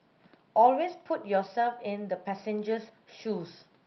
always put yourself in the passenger's shoes